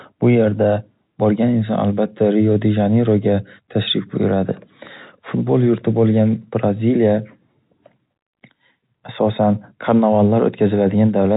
bu yerda borgan inson albatta Rio de Janeyroga tashrif buyuradi. Futbol yurti bo’lgan Braziliya asosan karnavallar o’tkaziladigan davlat